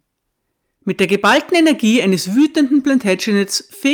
Mit der geballten Energie eines wütenden Plantagenets fegt